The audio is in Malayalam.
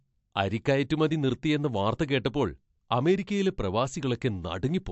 അരി കയറ്റുമതി നിർത്തിയെന്ന വാർത്ത കേട്ടപ്പോൾ അമേരിക്കയിലെ പ്രവാസികളൊക്കെ നടുങ്ങിപ്പോയി.